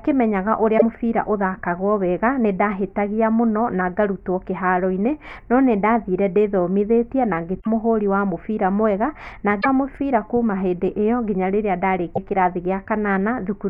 ndĩakĩmenyaga ũrĩa mũbira ũthakagwo weega nĩndahĩtagia mũno na ngarũtwo kĩharoinĩ no nĩndathire ndĩthomithetie na ngĩtuĩka mũhuri wa mũbira mwega nangĩhũra mũbira kuuma hĩndĩ ĩyo nginya rĩrĩa ndarĩkirie kĩrathii gĩa kanana thukuruinĩ